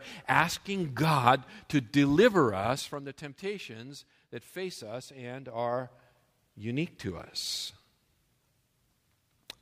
asking God to deliver us from the temptations that face us and are unique to us.